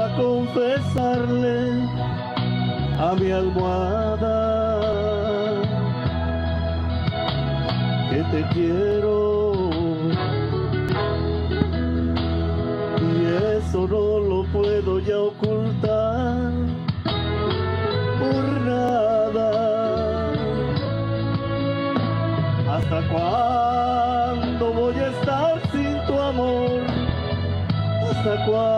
a confesarle a mi almohada que te quiero. eso no lo puedo ya ocultar por nada. ¿Hasta cuándo voy a estar sin tu amor? ¿Hasta